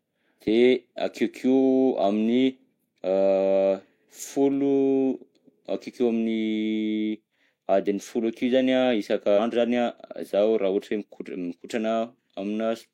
de akeokeo amin'ny a folo, akeokeo amin'ny adiny folo akeo zany an isaka herinandro zany zaho raha ohatra hoe mikotrana aminà